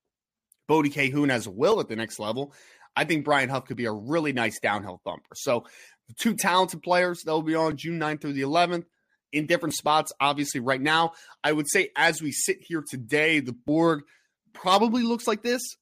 Bodie Kahoun as well will at the next level, I think Brian Huff could be a really nice downhill thumper. So, two talented players that will be on June 9th through the 11th in different spots, obviously, right now. I would say, as we sit here today, the board probably looks like this